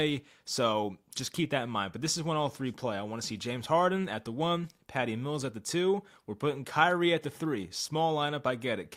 So just keep that in mind. But this is when all three play. I want to see James Harden at the one, Patty Mills at the two. We're putting Kyrie at the three. Small lineup, I get it.